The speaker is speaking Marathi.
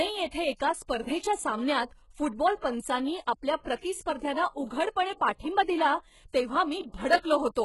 येथे एका स्पर्धेच्या सामन्यात फुटबॉल पंचांनी आमच्या प्रतिस्पर्ध्यांना उघडपणे पाठिंबा दिला तेव्हा मी भडकलो होतो.